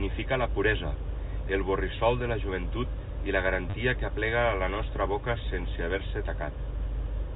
Significa la puresa, el borrissol de la joventut i la garantia que aplega a la nostra boca sense haver-se tacat.